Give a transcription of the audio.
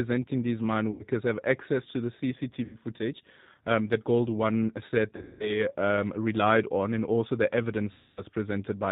representing these mine workers have access to the CCTV footage um, that Gold One said that they um, relied on, and also the evidence was presented by